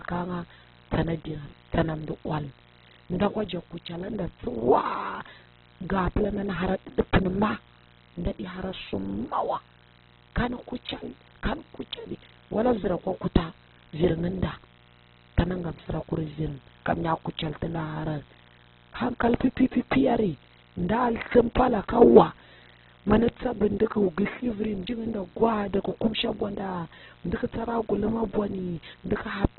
barkani, tsana dinar, tsana mdi ulni, nɗakwa jakti kucheli anda tsuwa nga pila nati di hara didipmi ma nɗaɗi hara sumawa, kan kucheli, kan kucheli, wala mzir akwa kuta vir nginda tana gatti msi kaku virmi, kamanya kucheli tinda harari hanka pipipiyari, nɗa thliviri mji nginda gwaa dakwa kumshi a bwada ndik tsarra gulum a ɓwani, ndik hapti